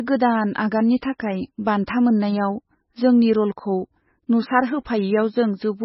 गोदान आगाननि थाखाय बान्था मोन्नायाव जोंनि र'लखौ नुसारहोफायैयाव जों